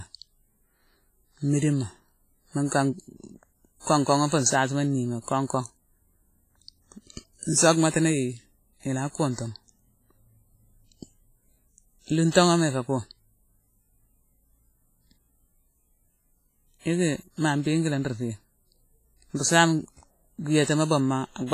Midima munkan kon-konghé fu nsasima niima, kon-kon; nsockmatino yéé, ila kuntumo, lungtanghoma ifé kuune, yicki ma mbiima ruu fééme. Ru same gwiyétimo boom ma,